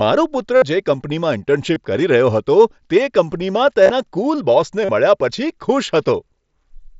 મારો પુત્ર જે કંપનીમાં ઇન્ટર્નશિપ કરી રહ્યો હતો તે કંપનીમાં તેના કૂલ બોસને મળ્યા પછી ખુશ હતો.